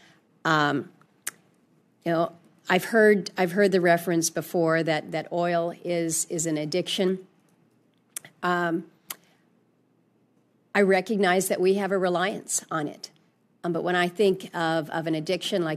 Um, you know, I've heard, I've heard the reference before that, that oil is, is an addiction. Um, I recognize that we have a reliance on it. Um, but when I think of, of an addiction like